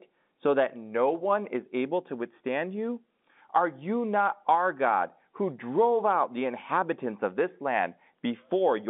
so that no one is able to withstand you? Are you not our God, who drove out the inhabitants of this land before your